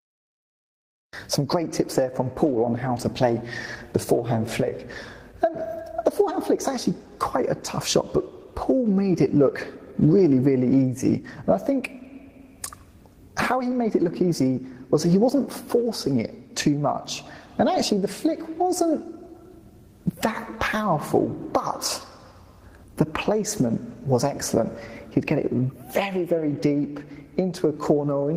Some great tips there from Paul on how to play the forehand flick. Um, the forehand flick's actually quite a tough shot, but Paul made it look really, really easy. And I think how he made it look easy was that he wasn't forcing it too much. And actually, the flick wasn't that powerful, but the placement was excellent he'd get it very, very deep into a corner or